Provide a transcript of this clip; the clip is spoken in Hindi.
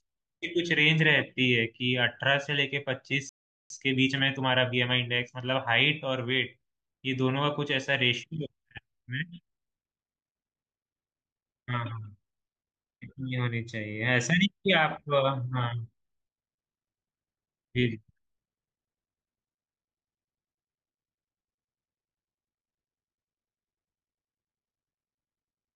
कि कुछ रेंज रहती है कि अठारह से लेके पच्चीस के बीच में तुम्हारा बीएमआई इंडेक्स मतलब हाइट और वेट ये दोनों का कुछ ऐसा रेशियो है। हाँ हाँ इतनी होनी चाहिए ऐसा नहीं कि आप हाँ जी जी।